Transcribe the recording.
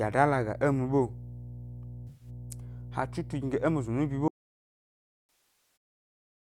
ga dá laga é mi ɓeo ha tsu tugni ge é mi zunubi ɓeo